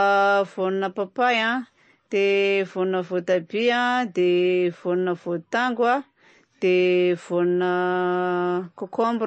vônina papay a, dia vônina voatabia, dia vônina voatango a, dia vônina kôkômbra.